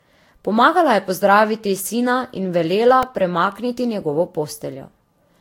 Pomagala je pozdraviti sina in velela premakniti njegovo posteljo.